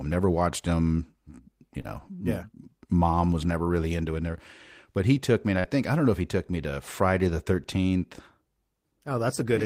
them, never watched them. You know, yeah. Mom was never really into it, never. But he took me, and I think I don't know if he took me to Friday the Thirteenth. Oh, that's a good eh,